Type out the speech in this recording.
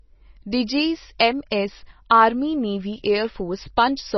ਡੀਜੀਜ਼ਐੱਮਐੱਸ army navy air force ਪੰਜ ਸੌ